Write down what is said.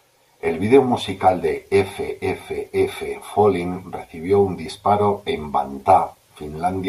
El vídeo musical de "F-F-F-Falling" recibió un disparo en Vantaa, Finlandia